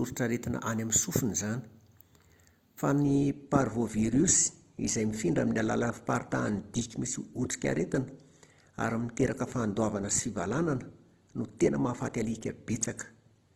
soritr'aretina any amin'ny sofina izany. Fa ny parvôviriosy, izay mifindra amin'ny alàlan'ny fiparitahan'ny diky misy otrikaretina ary miteraka fandoavana sy, no tena mahafaty alika betsaka.